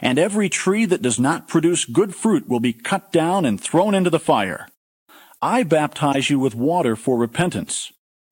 and every tree that does not produce good fruit will be cut down and thrown into the fire. I baptize you with water for repentance,